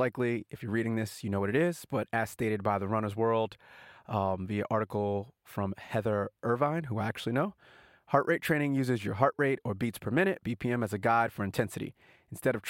likely, if you're reading this, you know what it is, but as stated by the Runner's World um, via article from Heather Irvine, who I actually know, heart rate training uses your heart rate or beats per minute, BPM, as a guide for intensity. Instead of